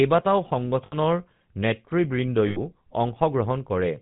কেইবাটাও সংগঠনৰ নেতৃবৃন্দইও অংশগ্ৰহণ কৰে